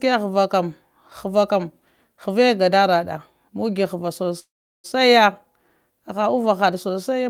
havah kəm havahe gadara da muge havah sosai hahaɗ uvahada sosai